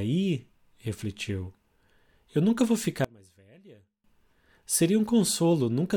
daí, refletiu, eu nunca vou ficar mais velha? Seria um consolo nunca